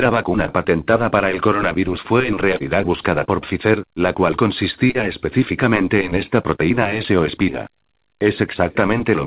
vacuna patentada para el coronavirus fue en realidad buscada por Pfizer, la cual consistía específicamente en esta proteína S o espiga. Es exactamente lo